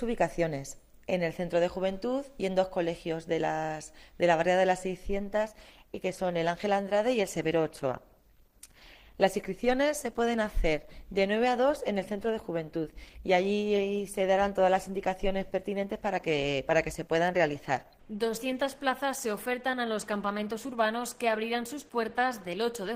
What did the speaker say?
ubicaciones en el centro de juventud y en dos colegios de, las, de la barriada de las 600, que son el Ángel Andrade y el Severo Ochoa. Las inscripciones se pueden hacer de 9 a 2 en el centro de juventud y allí se darán todas las indicaciones pertinentes para que, para que se puedan realizar. 200 plazas se ofertan a los campamentos urbanos que abrirán sus puertas del 8 de